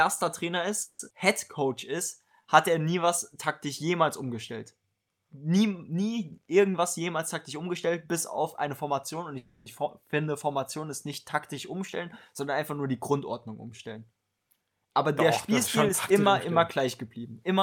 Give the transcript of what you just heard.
erster Trainer ist, Head Coach ist, hat er nie was taktisch jemals umgestellt. Nie, nie irgendwas jemals taktisch umgestellt, bis auf eine Formation. Und ich finde, Formation ist nicht taktisch umstellen, sondern einfach nur die Grundordnung umstellen. Aber Doch, der Spielstil ist, immer, immer gleich geblieben. Immer,